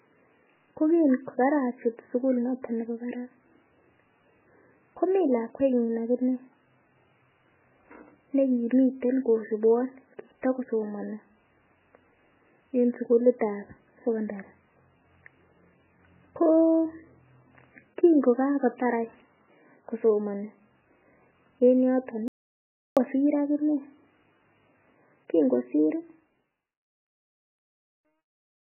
ko kin kogorochut sugul noton nebo barak komi lakwenyin aginee negimiten kosubwon kitagosomoni en sugulit ab sokondari, ko kingokakotar any kosomoni en yoton kosir aginee, kingosir ii kocheng'